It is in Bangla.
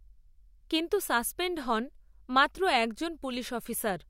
কিন্তু সাসপেণ্ড হন মাত্র এক জন পুলিশঅফিসার